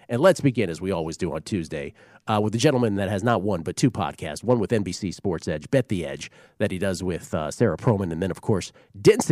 And let's begin, as we always do on Tuesday, uh, with the gentleman that has not one but two podcasts one with NBC Sports Edge, Bet the Edge, that he does with uh, Sarah Proman, and then, of course, Dinsick